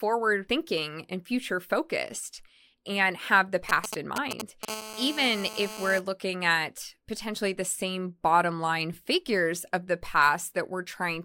forward thinking and future focused and have the past in mind. Even if we're looking at potentially the same bottom line figures of the past that we're trying